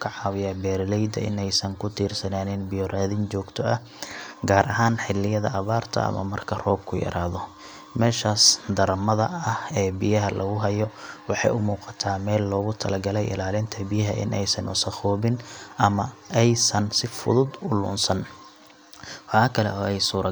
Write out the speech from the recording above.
ka caawiyaa beeraleyda in aysan ku tiirsanaan biyo raadin joogto ah, gaar ahaan xilliyada abaarta ama marka roobku yaraado. Meeshaas darmada ah ee biyaha lagu hayo waxay u muuqataa meel loogu talagalay ilaalinta biyaha in aysan wasakhoobin ama aysan si fudud u lunsan. Waxa kale oo ay suuragal